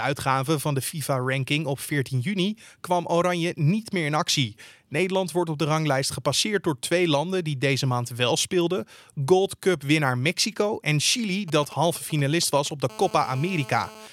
uitgave van de FIFA-ranking op 14 juni kwam Oranje niet meer in actie. Nederland wordt op de ranglijst gepasseerd door twee landen die deze maand wel speelden: Gold Cup winnaar Mexico en Chili, dat halve finalist was op de Copa America.